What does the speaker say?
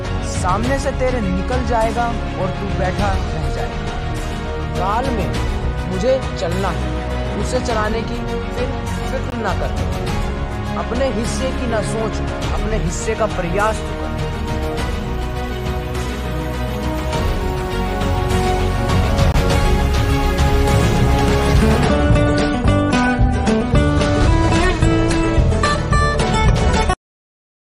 सामने से तेरे निकल जाएगा और तू बैठा रह जाएगा काल में मुझे चलना है उसे चलाने की फिर फिक्र ना कर अपने हिस्से की ना सोच अपने हिस्से का प्रयास